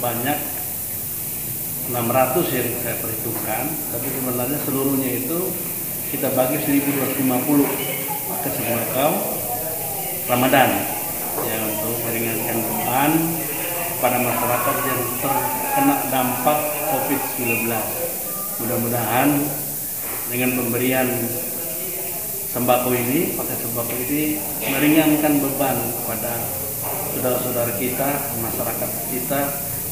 sebanyak 600 yang saya perhitungkan tapi sebenarnya seluruhnya itu kita bagi 1250 paket sembako Ramadan yang untuk meringankan beban pada masyarakat yang terkena dampak COVID-19. Mudah-mudahan dengan pemberian sembako ini, paket sembako ini meringankan beban kepada saudara-saudara kita, masyarakat kita